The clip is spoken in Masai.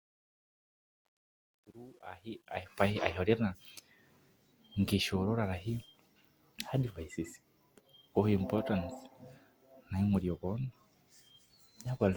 aishorita, inkishoorot ashu advises o importance naaingorie kewon.